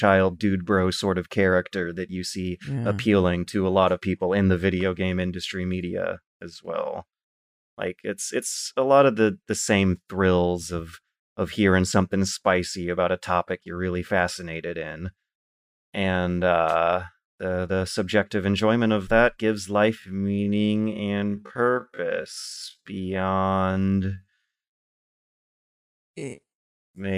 child dude bro sort of character that you see yeah. appealing to a lot of people in the video game industry media as well. Like it's it's a lot of the the same thrills of of hearing something spicy about a topic you're really fascinated in, and uh, the the subjective enjoyment of that gives life meaning and purpose beyond